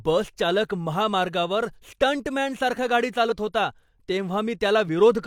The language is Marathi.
बस चालक महामार्गावर स्टंटमॅनसारखा गाडी चालवत होता, तेव्हा मी त्याला विरोध